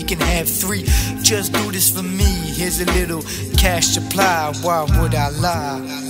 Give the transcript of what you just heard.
can have three. Just do this for me. Here's a little cash supply. Why would I lie?